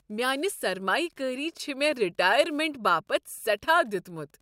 میٛانہ سرمایہ کٲری چھ مےٚ رٹایرمینٹ باپتھ سٮ۪ٹھاہ دیتمت ۔